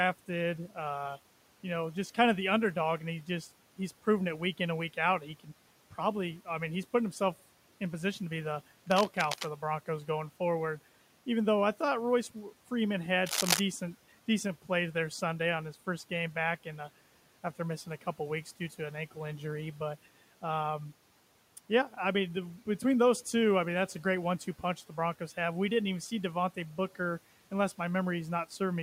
undrafted uh, you know, just kind of the underdog, and he's just he's proven it week in and week out. He can probably, I mean, he's putting himself in position to be the bell cow for the Broncos going forward. Even though I thought Royce Freeman had some decent decent plays there Sunday on his first game back, and uh, after missing a couple weeks due to an ankle injury, but. Um, yeah, I mean, the, between those two, I mean, that's a great one-two punch the Broncos have. We didn't even see Devontae Booker, unless my memory is not serving me